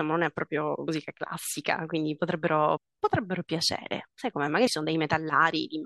non è proprio musica classica, quindi potrebbero, potrebbero piacere. Sai come? Magari ci sono dei metallari in